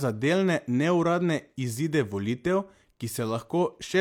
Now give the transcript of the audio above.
za delne neuradne izide volitev, ki se lahko še